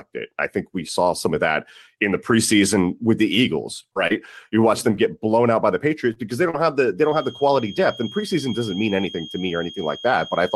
it. I think we saw some of that in the preseason with the Eagles, right? You watch them get blown out by the Patriots because they don't have the they don't have the quality depth. And preseason doesn't mean anything to me or anything like that. But I thought it was